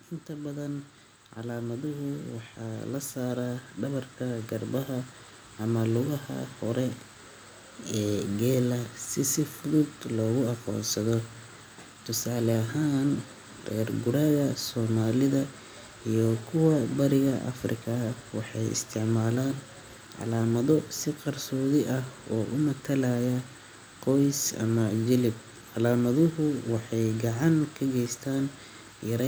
Inta badan, calaamaduhu waxaa la saaraa dhabarka, garbaha, ama lugaha hore ee geela si si fudud loogu aqoonsado. Tusaale ahaan, reer guuraaga soomaalida iyo kuwa bariga Africa waxay isticmaalaan calaamado si qarsoodi ah u matalaya qoys ama jilib. Calaamaduhu waxay gacan ka geystaan yare.